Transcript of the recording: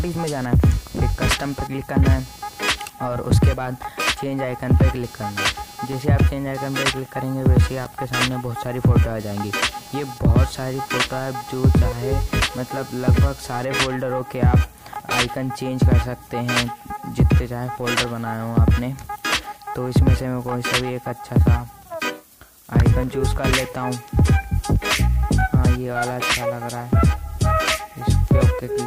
में जाना है फिर कस्टम पर क्लिक करना है और उसके बाद चेंज आइकन पर क्लिक करना है जैसे आप चेंज आइकन पर क्लिक करेंगे वैसे ही आपके सामने बहुत सारी फ़ोटो आ जाएंगी ये बहुत सारी फ़ोटो है जो चाहे मतलब लगभग सारे फोल्डरों के आप आइकन चेंज कर सकते हैं जितने चाहे फोल्डर बनाए हों आपने तो इसमें से मैं कोई सा भी एक अच्छा सा आइकन चूज़ कर लेता हूँ हाँ ये वाला अच्छा लग रहा है इस पर ओके क्लिक